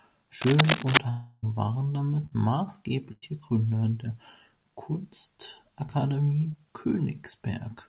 Schön und Hagen waren damit maßgebliche Gründer der Kunstakademie Königsberg.